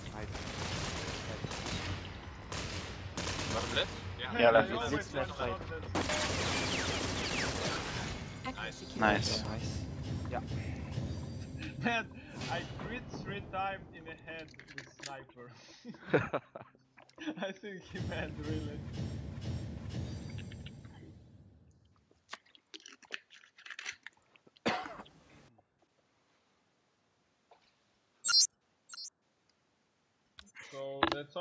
Yeah, left. Nice. Nice. nice. Yeah hit three times in the head with sniper. I think he meant really. so that's